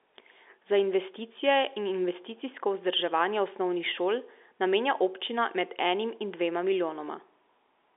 Za investicije in investicijsko vzdrževanje osnovnih šol namenja občina med enim in dvema milijonoma.